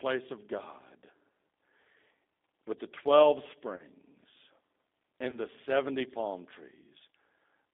place of God with the 12 springs and the 70 palm trees.